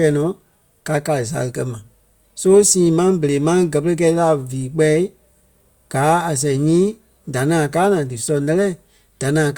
fɛ̂ɛ nɔ ka gáli sale kɛ́ ma. So sîi ma berei máŋ gɛ́ pere kɛɛ tí la vii kpɛɛ gáa a sɛŋ nyii da ní ŋai káa naa dísoŋ lɛ́lɛ, da ní ŋai